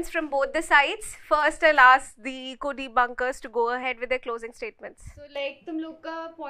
from both the sides. First, I'll ask the co-debunkers to go ahead with their closing statements. So like तुम लोग का